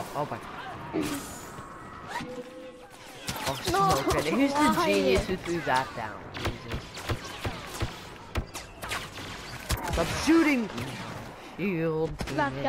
oh my. Oh, no, smoke Who's the genius who threw that down? Jesus. Stop shooting! Shield. That guy